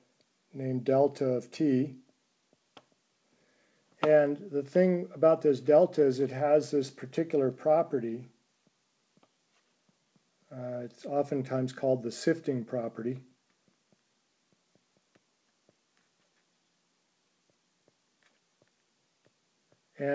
name delta of t and the thing about this delta is it has this particular property. Uh, it's oftentimes called the sifting property.